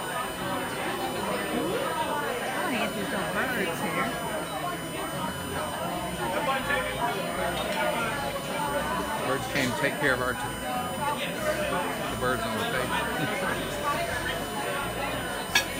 shirts here. Birds came take care of our the birds on the table.